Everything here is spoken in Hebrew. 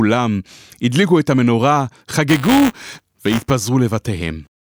כולם, הדליקו את המנורה, חגגו והתפזרו לבתיהם.